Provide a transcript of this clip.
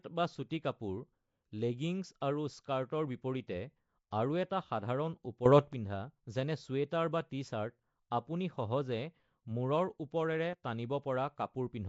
বা চুটি কাপোৰ (লেগিংছ আৰু স্কাৰ্টৰ বিপৰীতে) আৰু এটা সাধাৰণ ওপৰত পিন্ধা, যেনে চুৱেটাৰ বা টি-চাৰ্ট আপুনি সহজে মূৰৰ ওপৰেৰে টানিব পৰা কাপোৰ